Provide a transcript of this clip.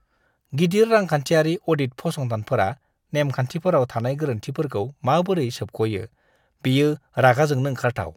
गिदिर रांखान्थियारि अ'डिट फसंथानफोरा नेम-खान्थिफोराव थानाय गोरोन्थिफोरखौ माबोरै सोबख'यो, बेयो रागा जोंनो ओंखारथाव!